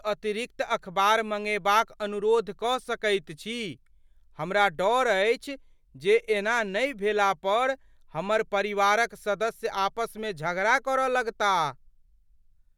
अतिरिक्त अखबार मङ्गेबाक अनुरोध कऽ सकैत छी? हमरा डऽर अछि जे एना नहि भेलापर हमर परिवारक सदस्य आपसमे झगड़ा कर लगताह।